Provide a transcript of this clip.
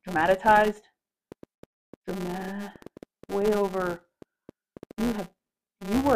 dramatized, drama, way over. You have, you were